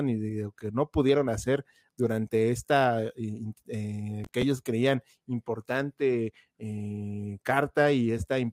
y de lo que no pudieron hacer durante esta, eh, eh, que ellos creían importante carta y esta